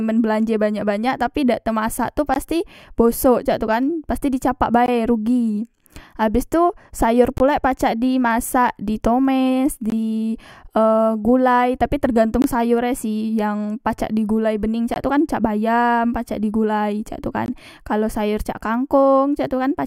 men blanje banyak banyak tapi dak temasak tu pasti bosok cak tu kan pasti di capak bae rugi nah abes tu sayor pulek pacak di masak di tomes di e gulai tapi tergantong sayor e sih yang pacak digulai bening cak tu kan cak bayam pacak di gulai cak tu kan kalo sayor cak kangkong cak tu kan